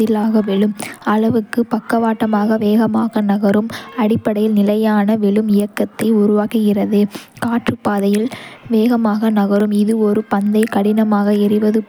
பதிலாக விழும் அளவுக்கு பக்கவாட்டாக வேகமாக நகரும், அடிப்படையில் நிலையான "விழும்" இயக்கத்தை உருவாக்குகிறது. சுற்றுப்பாதையில் விளைகிறது; இது ஒரு பந்தை கடினமாக எறிவது